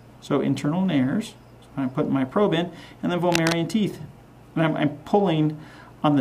So internal nares, so I'm putting my probe in, and then vomerine teeth. And I'm, I'm pulling on the